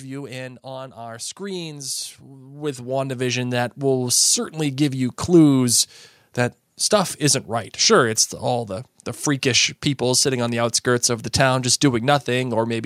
and on our screens with WandaVision that will certainly give you clues that stuff isn't right. Sure, it's all the the freakish people sitting on the outskirts of the town just doing nothing, or maybe